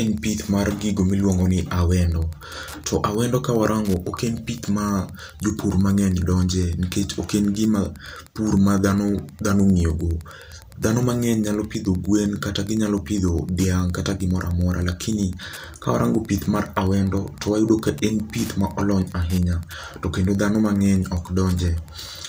en pith mar gigo miluongo ni awendo. To awendo kawarango oken pith ma jopur mangeny donje, nikech ok en pur madhano ong'iyogo dhano mangeny nyalo pidho guen kata ginyalo pidho dhiang' kata gimoramora lakini kawarango pith mar awendo to wayudo kaen pith molony ahinya tokendo dhano mang'eny ok donje. To